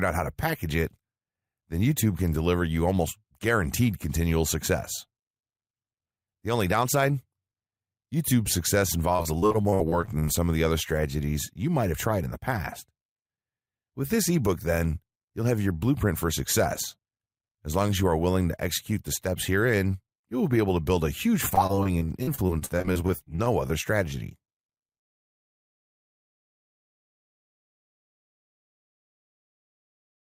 out how to package it, then YouTube can deliver you almost guaranteed continual success. The only downside? YouTube success involves a little more work than some of the other strategies you might have tried in the past. With this ebook, then, you'll have your blueprint for success. As long as you are willing to execute the steps herein, you will be able to build a huge following and influence them as with no other strategy.